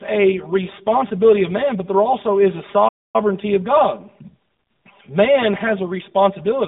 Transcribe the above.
a responsibility of man, but there also is a sovereignty of God. Man has a responsibility.